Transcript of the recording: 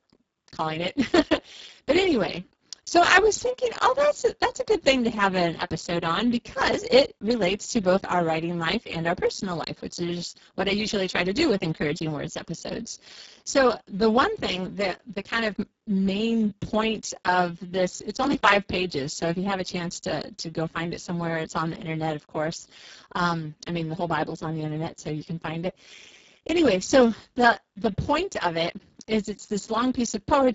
calling it. but anyway, so I was thinking, oh, that's a, that's a good thing to have an episode on because it relates to both our writing life and our personal life, which is what I usually try to do with encouraging words episodes. So the one thing, that the kind of main point of this, it's only five pages. So if you have a chance to to go find it somewhere, it's on the internet, of course. Um, I mean, the whole Bible's on the internet, so you can find it. Anyway, so the the point of it is it's this long piece of